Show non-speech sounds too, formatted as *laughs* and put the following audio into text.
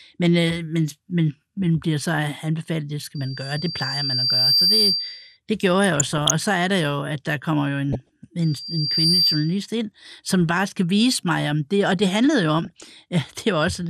men, øh, men, men, men bliver så anbefalet, det skal man gøre, det plejer man at gøre. Så det, det gjorde jeg jo så, og så er der jo, at der kommer jo en, en, en kvindelig journalist ind, som bare skal vise mig om det. Og det handlede jo om, *laughs* ja, det, var også,